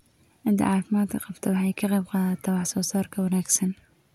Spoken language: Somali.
Ciidda caafimaadka qabta waxay ka qaybqaadataa wax-soo-saarka wanaagsan.